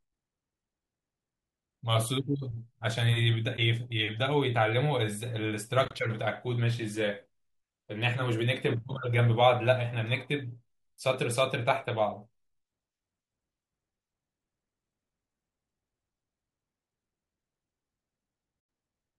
مقصوده عشان يبدا يف- يبداوا يتعلموا إز- الاستراكشر بتاع الكود ماشي ازاي ان احنا مش بنكتب جمل جنب بعض لا احنا بنكتب سطر سطر تحت بعض